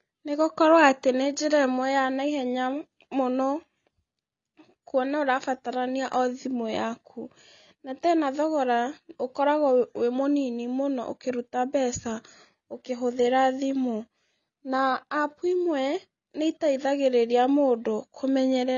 Nĩ gũkorwo atĩ nĩ njĩra imwe ya naihenya mũno kũona ũrabatarania o thimũ yaku. Na tena thogora ukoragwo wĩ mũnini mũno ũkiruta mbeca ukihũthira thimũ na app imwe nĩ ĩteithagĩrĩria mũndũ kumenyerera